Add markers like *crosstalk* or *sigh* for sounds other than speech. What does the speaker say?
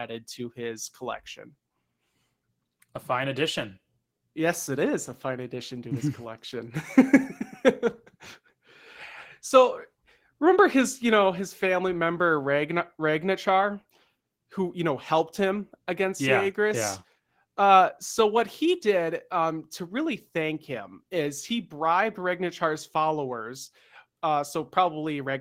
added to his collection. A fine addition. Yes, it is a fine addition to his *laughs* collection. *laughs* so, remember his, you know, his family member Ragn- Ragnachar, who you know helped him against yeah, Yeah uh, so what he did um, to really thank him is he bribed Ragnachar's followers, uh, so probably